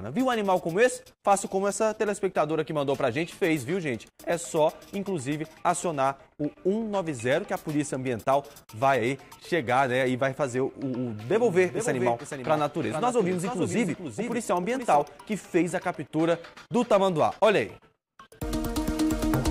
Viu um animal como esse? Faça como essa telespectadora que mandou pra gente fez, viu, gente? É só, inclusive, acionar o 190 que a Polícia Ambiental vai aí chegar, né, e vai fazer o, o devolver esse animal para a natureza. Nós ouvimos inclusive o policial ambiental que fez a captura do tamanduá. Olha aí.